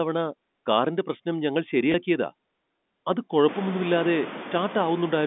തവണ കാറിന്റെ പ്രശ്നം ഞങ്ങൾ ശരിയാക്കിയതാ, അത് കുഴപ്പമൊന്നുമില്ലാതെ സ്റ്റാട്ട് ആവുന്നുണ്ടാരുന്നല്ലോ.